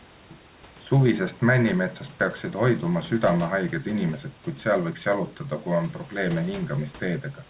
Suvisest männimetsast peaksid hoiduma südamehaiged inimesed, kuid seal võiks jalutada, kui on probleeme hingamisteedega.